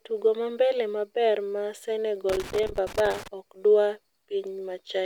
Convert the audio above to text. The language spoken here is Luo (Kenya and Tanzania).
Jatugo mambele maber ma Senegal Demba Ba okdwa piny ma